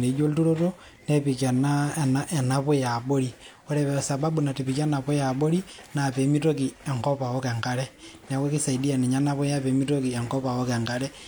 naijio olturoto nepik enkiti puya abori ore sababu natipikie ena puya abori naa pee mitoki enkop awok enkare neeku kisaidia ena puya pee mitoki enkop awok enkare